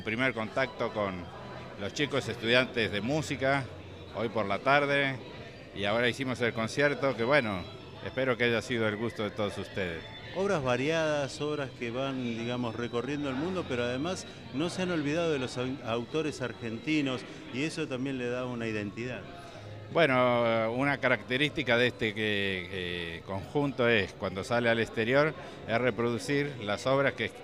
primer contacto con los chicos estudiantes de música hoy por la tarde y ahora hicimos el concierto que bueno, espero que haya sido el gusto de todos ustedes obras variadas, obras que van, digamos, recorriendo el mundo, pero además no se han olvidado de los autores argentinos y eso también le da una identidad. Bueno, una característica de este conjunto es, cuando sale al exterior, es reproducir las obras que,